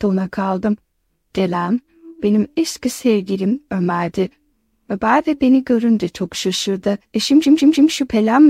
dona kaldım. Gelen benim eski sevgilim Ömer'di. Ömer ve beni görünce çok şaşırdı. Eşim şüphelenmesin